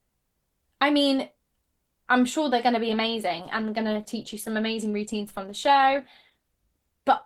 I mean, I'm sure they're going to be amazing and going to teach you some amazing routines from the show. But